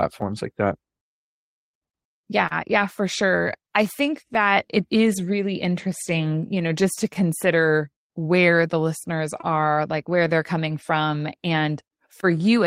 platforms like that. Yeah, yeah, for sure. I think that it is really interesting, you know, just to consider where the listeners are, like where they're coming from. And for you